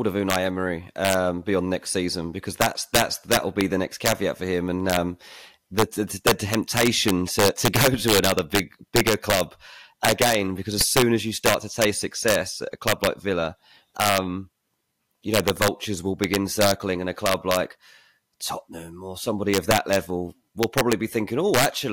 of Unai Emery um, beyond next season because that's that's that will be the next caveat for him and um, the, the, the temptation to to go to another big bigger club again because as soon as you start to taste success at a club like Villa, um, you know the vultures will begin circling, and a club like Tottenham or somebody of that level will probably be thinking, "Oh, actually,